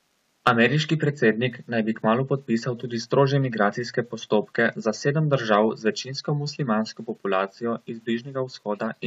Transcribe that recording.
Ameriški predsednik naj bi kmalu podpisal tudi strožje migracijske postopke za sedem držav z večinsko muslimansko populacijo iz Bližnjega vzhoda